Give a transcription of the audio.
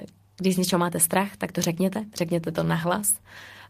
když z něčeho máte strach, tak to řekněte, řekněte to nahlas